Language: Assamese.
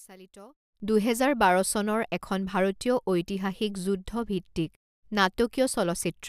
পৰিচালিত দুহেজাৰ বাৰ চনৰ এখন ভাৰতীয় ঐতিহাসিক যুদ্ধভিত্তিক নাটকীয় চলচ্চিত্ৰ।